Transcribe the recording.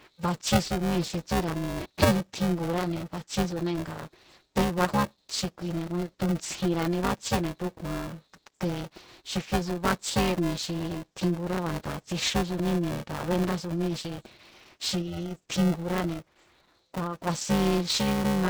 batsjíésu míée̱ xi tsúra̱ tjinguráne̱, batsjíésunée̱ ngaa̱ teba kjúán xi kuine̱ tu̱ ntsji̱ra̱ni bátsjíéne̱ tu̱úku̱a̱an ke xi fiesu bátsjíé mi̱e̱ xi tjingurába̱ te̱ku̱a̱ tsixúsuní mi̱e̱ne̱ te̱ku̱a̱ béndásu míée̱ xi, xi tjinguráne̱ kua̱ ku̱a̱sin xí